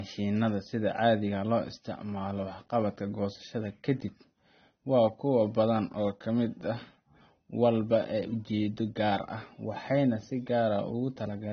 mashiinnada sida caadiga ah loo isticmaalo waxqabadka goosashada ka dib waa kuwo badan oo mid walba leh ujeeddo gaar ah, waxaana si gaar ah loogu talagalay